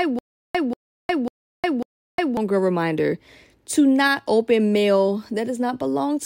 homegirl reminder to not open mail that does not belong